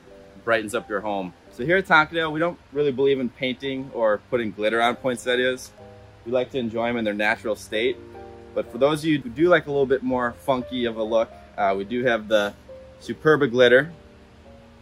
brightens up your home. So here at Tonkadale, we don't really believe in painting or putting glitter on poinsettias. We like to enjoy them in their natural state. But for those of you who do like a little bit more funky of a look, uh, we do have the Superba glitter,